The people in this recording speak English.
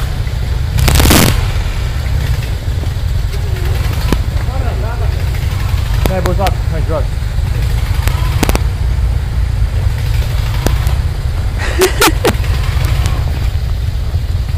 up, thank God.